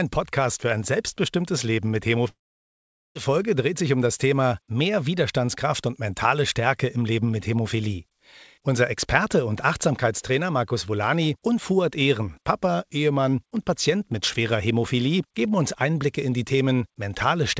Podcast für ein selbstbestimmtes Leben mit Hämophilie. Folge dreht sich um das Thema mehr Widerstandskraft und mentale Stärke im Leben mit Hämophilie. Unser Experte und Achtsamkeitstrainer Markus Volani und Fuad Ehren, Papa, Ehemann und Patient mit schwerer Hämophilie, geben uns Einblicke in die Themen mentale